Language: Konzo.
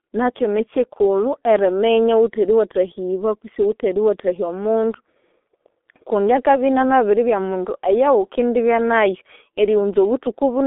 nakyu nikyikulhu eriminya ghuthaliwathahibwa kwitsi ghuthali wathahya omundu kundi akabya inamabiribya mundu eyaghukendibya nayu erighunza obuthuku